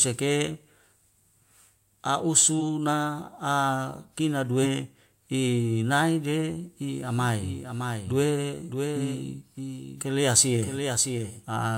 ke a'u suna a kina duwe i nae de i amai. duwe i keleasie e a